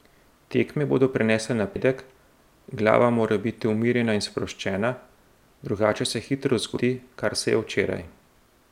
Tekme bodo prinesle napredek, glava mora biti umirjena in sproščena, drugače se hitro zgodi, kar se je včeraj.